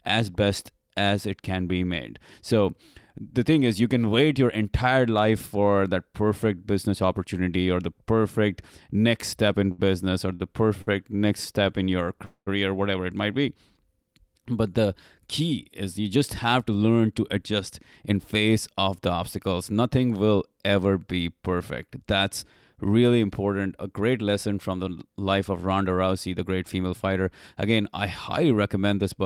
as best as it can be made. So the thing is, you can wait your entire life for that perfect business opportunity or the perfect next step in business or the perfect next step in your career, whatever it might be. But the key is you just have to learn to adjust in face of the obstacles. Nothing will ever be perfect. That's really important. A great lesson from the life of Ronda Rousey, the great female fighter. Again, I highly recommend this